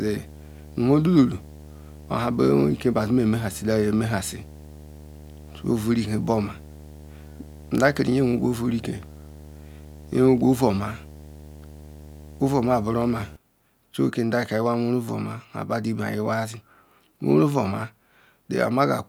nwomdum ohan be sin emwhansi likem yin weran ovoi riken ovoloma boroma chu ki ke mda awa. Ka awa ovol oma han badon iben si weren ovol